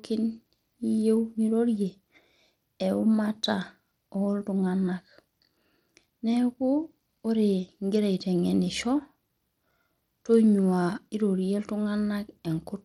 niyeu nirorei eunata oltung'ana neeku ore igira aiteng'enisho tonyua irorie iltung'ana